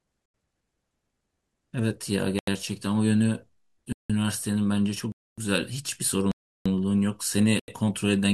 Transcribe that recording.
Evet ya gerçekten o yönü üniversitenin bence çok güzel. Hiçbir sorumluluğun yok. Seni kontrol eden